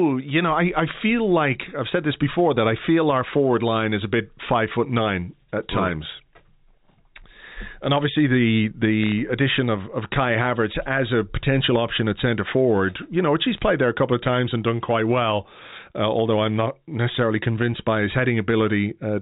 You know, I, I feel like I've said this before that I feel our forward line is a bit five foot nine at times. Mm and obviously the the addition of, of Kai Havertz as a potential option at centre forward, you know, which he's played there a couple of times and done quite well. Uh, although I'm not necessarily convinced by his heading ability, uh,